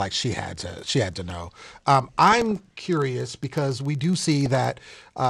like she had to she had to know. Um, I'm curious because we do see that uh,